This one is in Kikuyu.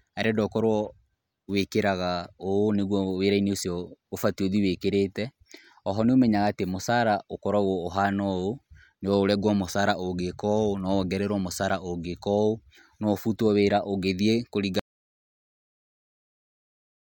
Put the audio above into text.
arenda ũkorwo wĩkĩraga ũũ nĩguo wĩra-inĩ ũcio ũbatiĩ ũthiĩ wĩkĩrĩte. Oho nĩũmenyaga atĩ mũcara ũkoragwo ũhana ũũ, no ũrengwo mũcara ũngĩka ũũ, no wongererwo mũcara ũngĩka ũũ, no ũbutwo wĩra ũngĩthiĩ